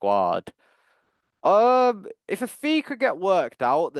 squad. Um, if a fee could get worked out